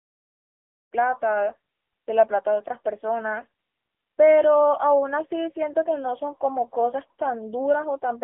pues estamos hablando de plata, de la plata de otras personas. Pero aún así siento que no son como cosas tan duras o tan